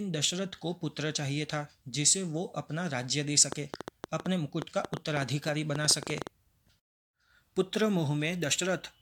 दशरथ को पुत्र चाहिए था जिसे वो अपना राज्य दे सके अपने मुकुट का उत्तराधिकारी बना सके पुत्र मोह में दशरथ